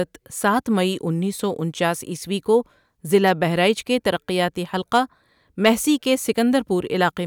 سات مئی انیس سو انچاس عیسوی کو ضلع بہرائچ کے ترقیاتی حلقہ مہسی کے سکندر پور علاقہ